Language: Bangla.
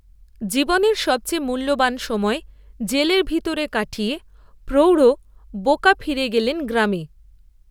জীবনের সবচেয়ে মূল্যবান সময় জেলের ভিতরে কাটিয়ে প্রৌঢ় বোকা ফিরে গেলেন গ্রামে